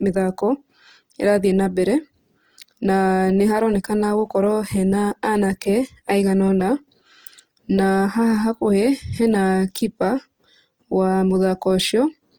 mĩthako ĩrathiĩ na mbere na nĩ haronekana gũkorwo hena anake aigana ũna na haha hakũhĩ hena keeper wa mũthako ũcio